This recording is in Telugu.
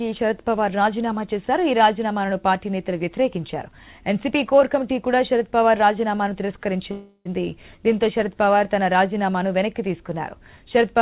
శరద్ పవార్ రాజీనామా చేశారు ఈ రాజీనామాను పార్టీ నేతలు వ్యతిరేకించారు ఎన్సీపీ కోర్ కమిటీ కూడా శరద్ పవార్ రాజీనామాను తిరస్కరించింది దీంతో శరద్ పవార్ తన రాజీనామాను వెనక్కి తీసుకున్నారు శరద్